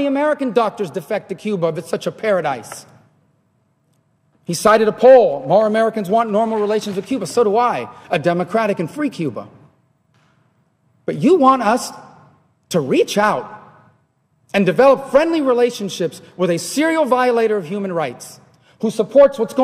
American doctors defect to Cuba if it's such a paradise? He cited a poll. More Americans want normal relations with Cuba. So do I, a democratic and free Cuba. But you want us to reach out and develop friendly relationships with a serial violator of human rights who supports what's